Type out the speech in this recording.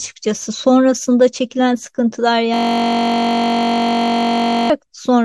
açıkçası. Sonrasında çekilen sıkıntılar olacak